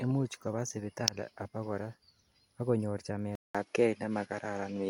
imuch koba sipitali abakora, akonyor chamet ab gei nemakararan